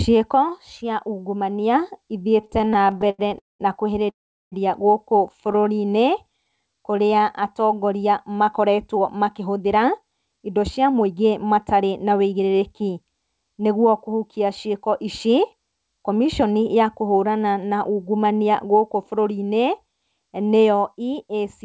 Ciĩko cia ungumania ithiĩte nambere na kũĩhĩrĩria gũkũ bũrũrri-inĩ kũrĩa atongoria makoretwo makĩhũthĩra indo cia mũingĩ matarĩ na wĩigĩrĩrĩki. Nĩguo kũhukia ciĩko ici, commission ya kũhũrana na ungumania gũkũ bũrũri-inĩ, nĩyo EACC,